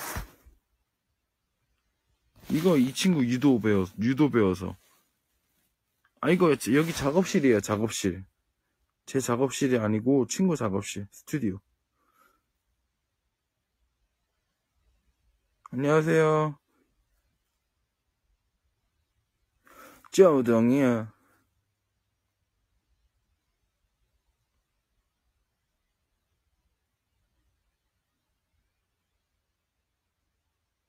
이거 이 친구 유도 배워 유도 배워서 아 이거 여기 작업실이에요 작업실 제 작업실이 아니고 친구 작업실 스튜디오 안녕하세요. 쪼동이요.